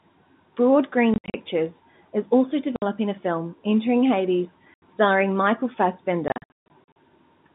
Broad Green Pictures is also developing a film "Entering Hades" starring Michael Fassbender.